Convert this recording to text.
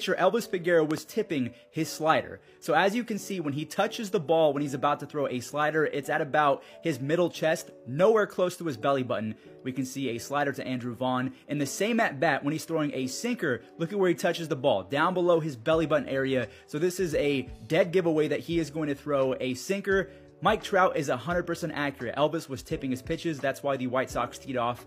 Elvis Peguero was tipping his slider. So as you can see, when he touches the ball when he's about to throw a slider, it's at about his middle chest, nowhere close to his belly button. We can see a slider to Andrew Vaughn. In the same at bat, when he's throwing a sinker, look at where he touches the ball, down below his belly button area. So this is a dead giveaway that he is going to throw a sinker Mike Trout is 100% accurate. Elvis was tipping his pitches. That's why the White Sox teed off.